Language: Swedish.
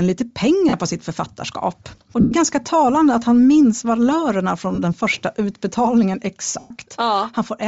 lite pengar på sitt författarskap. Och ganska talande att han minns valörerna från den första utbetalningen exakt. Ja. Han får en